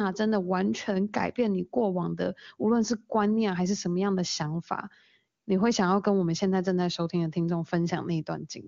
呐，真的完全改变你过往的，无论是观念还是什么样的想法，你会想要跟我们现在正在收听的听众分享那段经